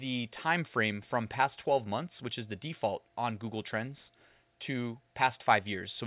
the time frame from past 12 months, which is the default on Google Trends, to past five years. So